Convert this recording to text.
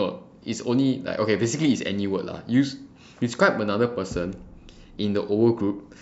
no is only like okay basically it's any word lah yo~ describe another person in the O O group